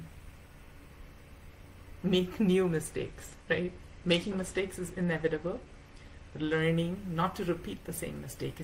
make new mistakes, right? Making mistakes is inevitable learning not to repeat the same mistake